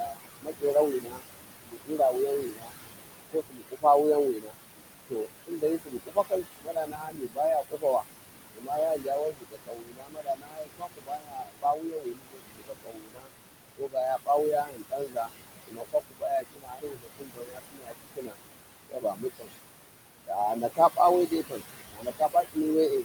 ﻿Va makerawina subu kira Wuyanwina ko subu kufa wiyanwing to tunda hi subu kufakai mada naha miba ya kufawa gma ya gha wal zikakkauwina mada naha kawakwu baya p'a wuyanwini di zikakkauwina koga ya p'a wiyani ghi danza gma kwaku baya cina har wulthisin gwan ya sina cicina yaba muca`u, gha ndaka p'a we de kam gha ndaka p`a c`imi we`e